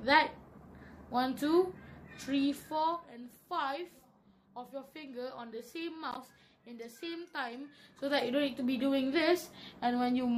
that. One, two, three, four, and five of your finger on the same mouse in the same time so that you don't need to be doing this and when you